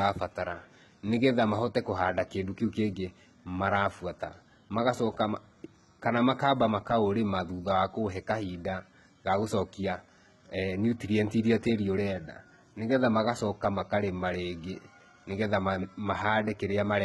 ũrabatara nĩgetha mahote kũhanda kĩndũ kĩu kĩngĩ marabuata magacoka kana makamba makaũrĩma thutha wa kũũhe kahinda gagucokia e nutrient iria tĩri ũrenda, nĩgetha magacoka makarĩma rĩngĩ nĩgetha mahande kĩrĩa